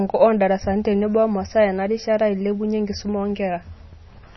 mpango oondarasani tenebo omasaa enarishata ailipunye enkisuma oonkera.